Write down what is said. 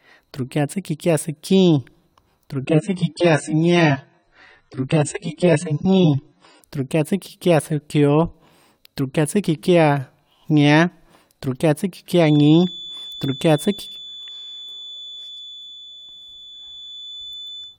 tróhå çiáã çíã çiáã tsùâ nenå. tróhå çiáã tsùâ çíã çiáã tsùâ çínã. tróhå çiáã tsùâ çíã çiáã tsùâ ñánã. tróhå çiáã tsùâ çíã çiáã jñínã. tróhå çiáã tsùâ tróhå